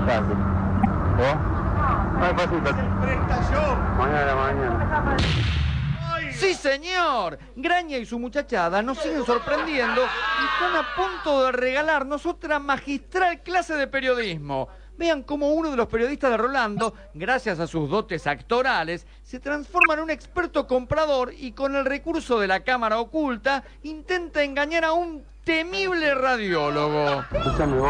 Sí, señor. Graña y su muchachada nos siguen sorprendiendo y están a punto de regalarnos otra magistral clase de periodismo vean cómo uno de los periodistas de Rolando, gracias a sus dotes actorales, se transforma en un experto comprador y con el recurso de la cámara oculta intenta engañar a un temible radiólogo. Escúchame vos